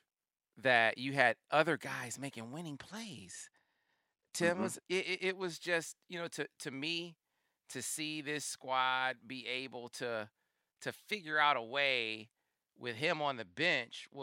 that you had other guys making winning plays. Tim mm-hmm. was it, it was just you know to to me to see this squad be able to to figure out a way with him on the bench